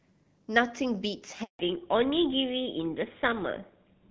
nothing beats having Onigiri in the summer